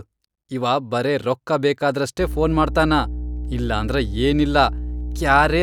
ಇವಾ ಬರೇ ರೊಕ್ಕ ಬೇಕಾದ್ರಷ್ಟೇ ಫೋನ್ ಮಾಡ್ತಾನ, ಇಲ್ಲಂದ್ರ ಏನಿಲ್ಲಾ.. ಕ್ಯಾರೇ